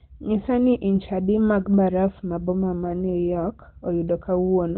nyisa ni inch adi mag baraf ma boma ma new york oyudo kawuono